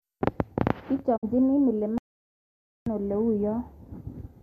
Kichomchini mlimani oleuyo.